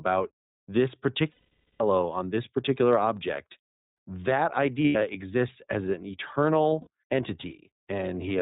about this particular yellow on this particular object, that idea exists as an eternal entity. And he